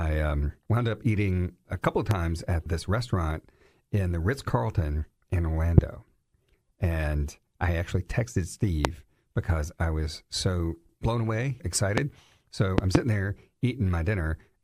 I um, wound up eating a couple of times at this restaurant in the Ritz Carlton in Orlando. And I actually texted Steve because I was so blown away, excited. So I'm sitting there eating my dinner,